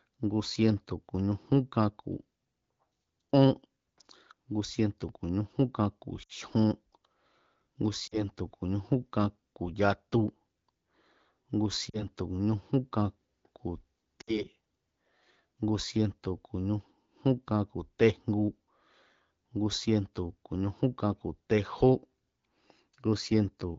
ngu sinetu̱ ku̱ ñujún kan ku̱ yatu, ngu sientu̱ ku̱ ñujún kan ku̱ jin, ngu sientu̱ ku̱ ñujún kan ku̱ ñajan ngu sinetu̱ ku̱ ñujún kan ku̱ ngu sientu̱ ku̱ ñujún kan ku̱ tejngu, ngu sientu̱ ku̱ ñujún kan ku̱ tejó, ngu sientu̱